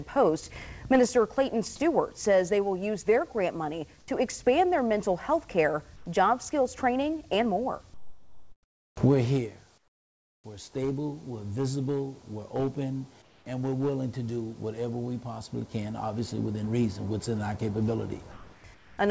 Post. Minister Clayton Stewart says they will use their grant money to expand their mental health care, job skills training, and more. We're here. We're stable, we're visible, we're open, and we're willing to do whatever we possibly can, obviously within reason, what's in our capability.